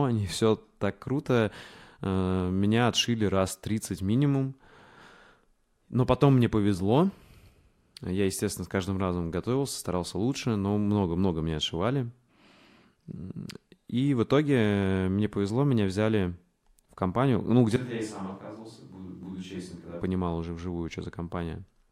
не все так круто. Э, меня отшили раз 30 минимум. Но потом мне повезло. Я, естественно, с каждым разом готовился, старался лучше, но много-много меня отшивали. И в итоге мне повезло, меня взяли в компанию. Ну, где-то я и сам отказывался, буду, буду честен, когда понимал уже вживую, что за компания.